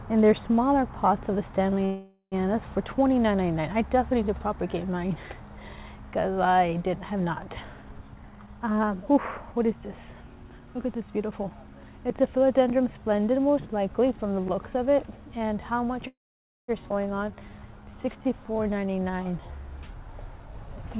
And they're smaller pots of the Standleyanas for $29.99. I definitely need to propagate mine because I did have not. Um, oof, what is this? Look at this beautiful it's a philodendron splendid, most likely from the looks of it, and how much are splendid's going on? $64.99.